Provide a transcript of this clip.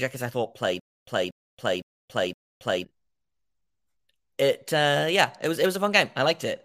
Jackets, I thought played it, uh, yeah, it was it was a fun game. I liked it.